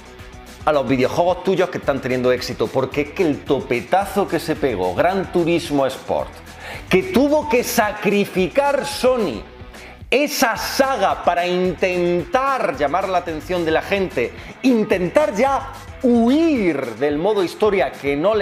a los videojuegos tuyos que están teniendo éxito, porque es que el topetazo que se pegó Gran Turismo Sport, que tuvo que sacrificar Sony esa saga para intentar llamar la atención de la gente, intentar ya huir del modo historia que no